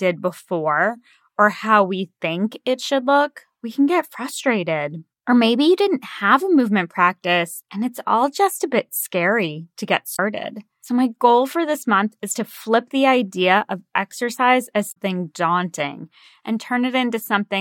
did before or how we think it should look, we can get frustrated. Or maybe you didn't have a movement practice and it's all just a bit scary to get started. So, my goal for this month is to flip the idea of exercise as something daunting and turn it into something